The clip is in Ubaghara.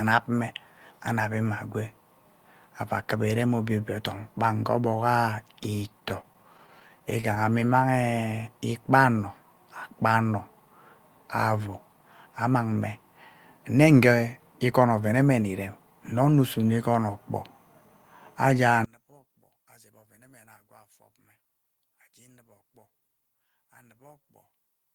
anap-mo anavi-me agwea avaa kufa ivem obie obie odom kpa-gha ogbogha itõõ igha-me emangha ikpaano akpe ano, avũũ mmanghee nnenghe ikoko oven-me nnivem nne ono-sune ikono okpõõ aghea nuup okpõõ azep oveneme nagha agwee afon-me ajee inup okpõõ, anup-okpõõ